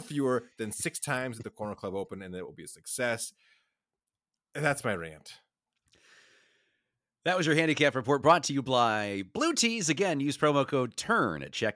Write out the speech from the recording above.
fewer than six times at the Corner Club Open, and it will be a success. And that's my rant. That was your handicap report brought to you by Blue Tees. Again, use promo code TURN at checkout